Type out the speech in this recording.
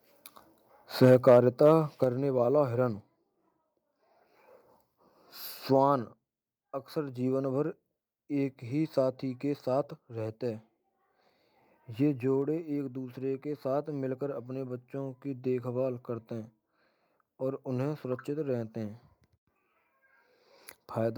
Sahakaarita krne valo heran swan aksar jeevan bhar ek hee saathee ke saath rahate hai. Ye jode ek doosare ke saath milakar apane bachchon kee dekhabhaal karate hain. Aur unhen surakshit rahente hay. Phayda